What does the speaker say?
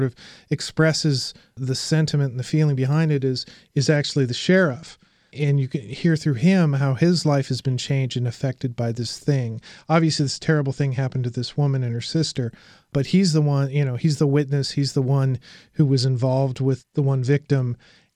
of expresses the sentiment and the feeling behind it is is actually the sheriff and you can hear through him how his life has been changed and affected by this thing. Obviously, this terrible thing happened to this woman and her sister, but he's the one, you know, he's the witness, he's the one who was involved with the one victim,